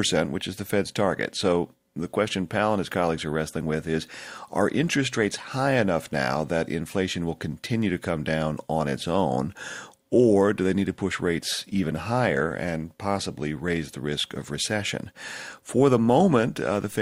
2%, which is the Fed's target. So the question Powell and his colleagues are wrestling with is Are interest rates high enough now that inflation will continue to come down on its own? Or do they need to push rates even higher and possibly raise the risk of recession? For the moment, uh, the